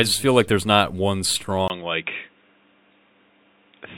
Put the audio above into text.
just feel like there's not one strong like